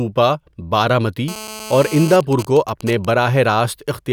سوُپا، بارامتی، اور اِندا پور کو اپنے براہ راست اختیار